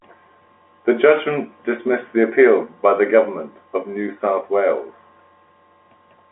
The judgment dismissed the appeal by the Government of New South Wales.